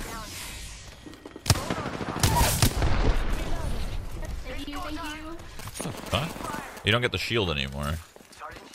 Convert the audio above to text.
You don't get the shield anymore.